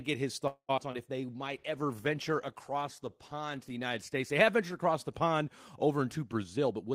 get his thoughts on if they might ever venture across the pond to the United States. They have ventured across the pond over into Brazil, but would